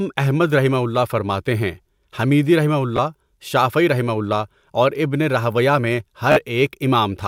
احمدؒ فرماتے ہیں حمیدیؒ، شافعیؒ، اورابنِ رَاہْوَیْہ میں ہر ایک امام